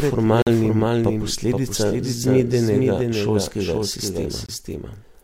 pred neformalnim, pa posledica zmedenega šolskega sistema.